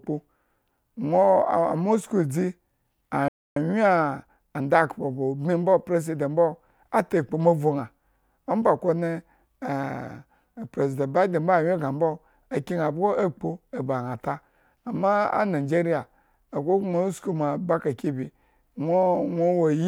kpu nwo oo usku edzi anwyen ahh andakhpo ba ubmi ambo president ambo atakpu moa vu na omba kone president bage mbo anwyen bma ambo a kina abgo akpu ba na ata amma anigeria akokuma usku moa bakaki bi nwo nwo wo ayi